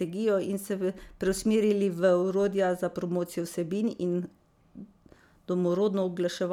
strategijo in se preusmerili v orodja za promocijo vsebin in domorodno oglaševanje.